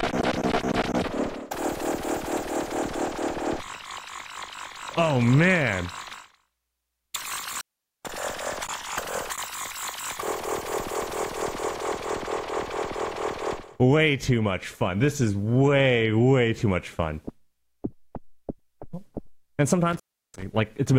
Oh man. way too much fun. This is way, way too much fun. And sometimes, like it's a bit